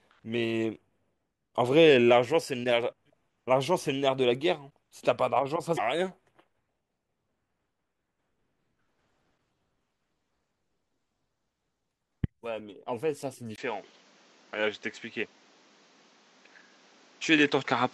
mais en vrai, l'argent, c'est le nerf, L'argent, c'est le nerf de la guerre. hein. Si t'as pas d'argent, ça à rien. Ouais, mais en fait, ça, c'est différent. Alors, je vais t'expliquer. Tuer des tortues